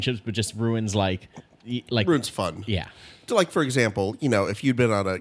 but just ruins like like Rune's fun. Yeah. So like, for example, you know, if you'd been on a,